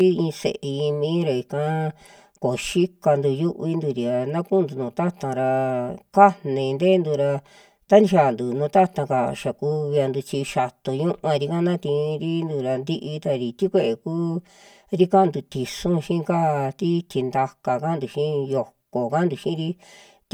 i'i se'ei i'i miira yaka koxikantu yu'uvinturia na kuntu nuu ta'ta ra kajni nteentu ra ta nixiantu nu ta'taka xa kuviantu chi xiatu ñuuvarika na tirintu ra ntii tari, ti kue'e kuu ri kaantu tisu xiika, ti tiintuaka kantu xii, yo'ko kantu xiiri